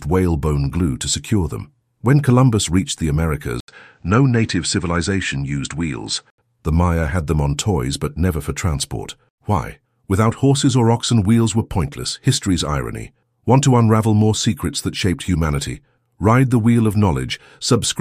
whalebone glue to secure them. When Columbus reached the Americas, no native civilization used wheels. The Maya had them on toys but never for transport. Why? Without horses or oxen, wheels were pointless, history's irony. Want to unravel more secrets that shaped humanity? Ride the wheel of knowledge, subscribe